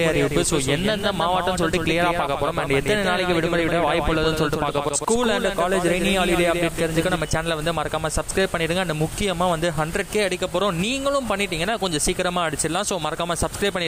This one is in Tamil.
விடுமுறை அறிவிப்பு ஸோ எந்தெந்த மாவட்டம்னு சொல்லிட்டு கிளியராக பார்க்க போகிறோம் அண்ட் எத்தனை நாளைக்கு விடுமுறை விட வாய்ப்பு உள்ளதுன்னு சொல்லிட்டு பார்க்க போகிறோம் school and college rainy holiday update தெரிஞ்சுக்க நம்ம சேனலை வந்து மறக்காமல் சப்ஸ்கிரைப் பண்ணிடுங்க அண்ட் முக்கியமாக வந்து ஹண்ட்ரட் கே அடிக்க போகிறோம் நீங்களும் பண்ணிட்டீங்கன்னா கொஞ்சம் சீக்கிரமாக அடிச்சிடலாம் ஸோ மறக்காமல் சப்ஸ்கிரைப்